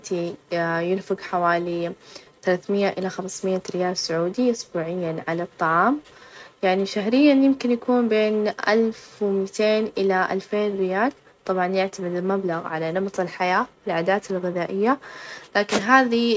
ينفق حوالي ثلاث مئة إلى خمس مئة ريال سعودي أسبوعيًا على الطعام يعني شهريًا يمكن يكون بين ألف ومئتين إلى الفين ريال، طبعًا يعتمد المبلغ على نمط الحياة، العادات الغذائية، لكن هذي